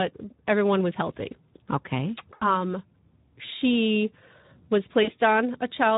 but everyone was healthy. Okay. Um, she was placed on a child